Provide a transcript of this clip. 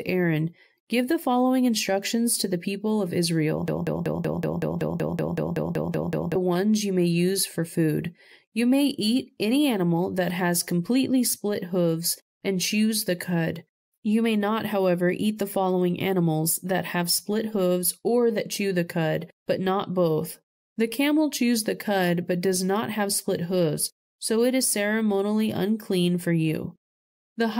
Aaron, Give the following instructions to the people of Israel. the ones you may use for food. You may eat any animal that has completely split hooves and chews the cud. You may not, however, eat the following animals that have split hooves or that chew the cud, but not both. The camel chews the cud but does not have split hooves, so it is ceremonially unclean for you. The